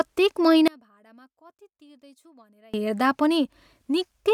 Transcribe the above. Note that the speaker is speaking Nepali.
प्रत्येक महिना भाडामा कति तिर्दैछु भनेर हेर्दा पनि निकै